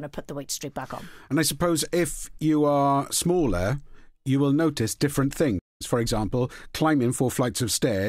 to put the weight straight back on. And I suppose if you are smaller, you will notice different things. For example, climbing four flights of stairs,